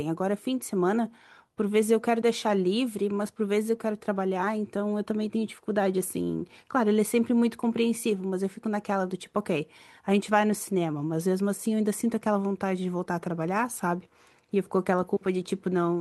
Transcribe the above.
Agora, fim de semana, por vezes eu quero deixar livre, mas por vezes eu quero trabalhar, então eu também tenho dificuldade, assim. Claro, ele é sempre muito compreensivo, mas eu fico naquela do tipo, ok, a gente vai no cinema, mas mesmo assim eu ainda sinto aquela vontade de voltar a trabalhar, sabe? E eu fico com aquela culpa de tipo, não.